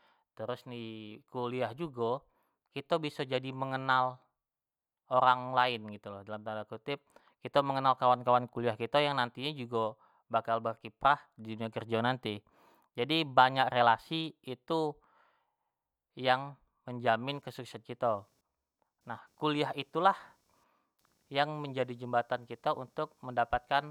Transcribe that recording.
terus di kuliah jugo kito biso jadi mengenal orang lain gitu lo, dalam dalam tanda kutip kito mengenal kawan-kawan kuliah kito yang nanti nyo jugo bakal berkiprah di dunio kerjo nanti, jadi banyak relasi itu yang menjaminkesuksesan kito, nah kuliah itulah yang menjadi jembatan kito untuk mendapatkan.